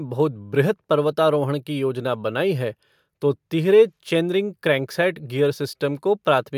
बहुत बृहत् पर्वतारोहण की योजना बनाई है, तो तिहरे चेनरिंग क्रैंकसेट गियर सिस्टम को प्राथमिकता